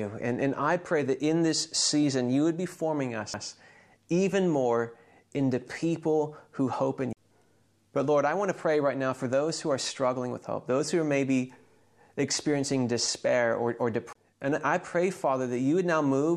you. And, and I pray that in this season, you would be forming us even more into people who hope in But Lord, I want to pray right now for those who are struggling with hope, those who are maybe experiencing despair or, or depression. And I pray, Father, that you would now move